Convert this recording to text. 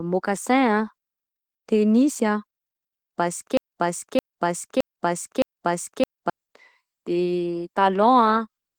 môccassin a, tennis a, basket de talon